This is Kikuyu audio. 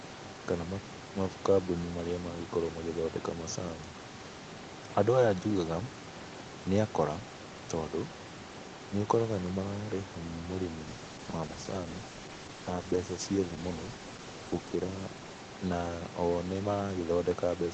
kana makambuni marĩa mangĩkorwo magĩthondeka macani. Andũ aya njugaga nĩ akora, tondũ nĩũkoraga nĩmararĩha mũrĩmi wa macani na mbeca ciĩ thĩ mũno gũkĩra na oo nĩmaragĩthondeka mbeca